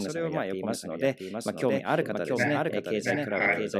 それをまあ横村さんがやっていますので、まあ、興味ある方ですね、ね経済